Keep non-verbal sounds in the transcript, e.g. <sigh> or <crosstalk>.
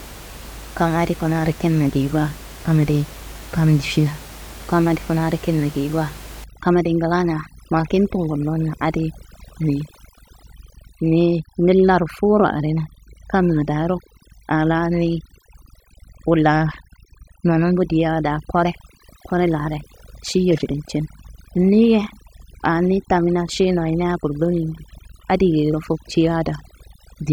kam adi kuna rikinna geyiwa kam adi, kam difina, kam adi kuna rikinna geyiwa, kam adi kam difina, kam adi kuna rikinna geyiwa, kam adi nglana ma kintun gullunna adiyi ni. Niyi ngillaro fuwuro arena kamma daaro aa laa niyi wolla nonumbu diya daa kore, kore laare, ši- ye <unintelligible> ni- ye aa niyi tamina ši noyina gullum yimin <noise> adi geyiro foktiya daa